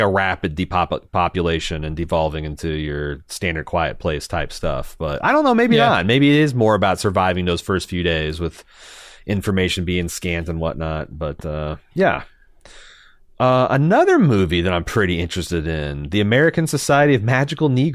a rapid depopulation depop- and devolving into your standard Quiet Place type stuff. But I don't know. Maybe yeah. not. Maybe it is more about surviving those first few days with information being scanned and whatnot. But uh, yeah, uh, another movie that I'm pretty interested in The American Society of Magical